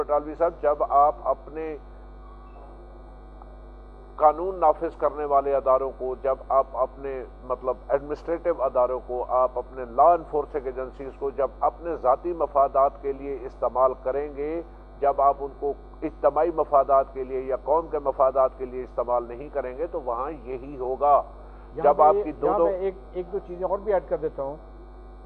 بٹالوی صاحب جب آپ اپنے قانون نافذ کرنے والے اداروں کو جب آپ اپنے مطلب ایڈمنسٹریٹو اداروں کو آپ اپنے لا انفورسنگ ایجنسیز کو جب اپنے ذاتی مفادات کے لیے استعمال کریں گے جب آپ ان کو اجتماعی مفادات کے لیے یا قوم کے مفادات کے لیے استعمال نہیں کریں گے تو وہاں یہی ہوگا جب آپ کی دو دو ایک دو چیزیں اور بھی ایڈ کر دیتا ہوں